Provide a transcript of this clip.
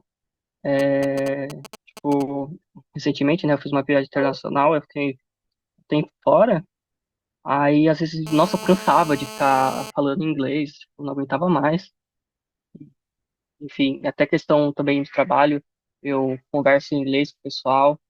É, tipo, recentemente, né, eu fiz uma viagem internacional, eu fiquei um tempo fora. Aí, às vezes, nossa, eu cansava de ficar falando inglês, tipo, não aguentava mais. Enfim, até questão também de trabalho, eu converso em inglês com o pessoal.